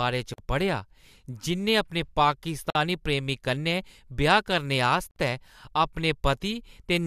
बारे च पढ़ेआ जि'न्नै अपने पाकिस्तानी प्रेमी कन्नै ब्याह् करने आस्तै अपने पति ते